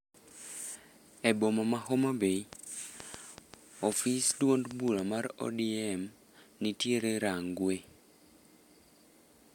E boma ma Homa Bay, ofis duond bura mar ODM nitiere Rangwe.